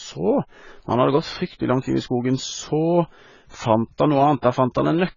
så, når han hadde gått fryktelig langt inn i skogen, så fant han noe annet, da fant han en